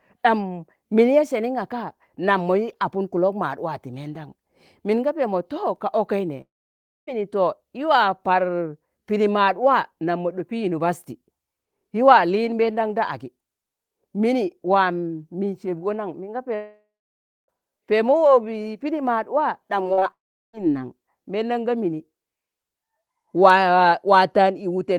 ɗam mini ya senin ngaka, nam mo yi apun kulok ma̱ad waa ti meendan? min ga peemo to! ka okai ne, mini to yi waa par pidi ma̱ad waa nam mo ɗopi unibasti, yi waa liin nbeendam da agi mini waa min Sebgo nan? min ga Peemo Peemo wọbi Pidi ma̱ad waa ɗam waa kinin nan? meendam ga mini waa waa tan i wuten